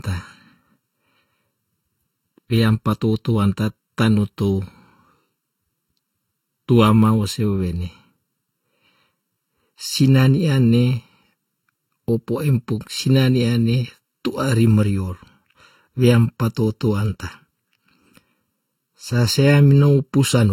weam patou tuanta tanu tou, tuama wase wewene, sinani an ne opo empuk sinani ane tuari merior weam patou tuanta, sasea minou pusano